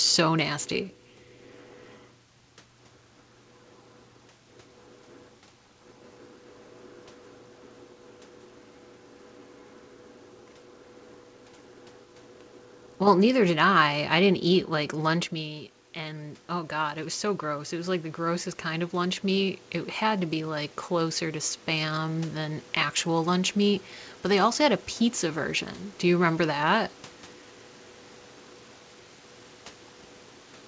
so nasty. Well, neither did I. I didn't eat like lunch meat and oh god, it was so gross. It was like the grossest kind of lunch meat. It had to be like closer to spam than actual lunch meat, but they also had a pizza version. Do you remember that?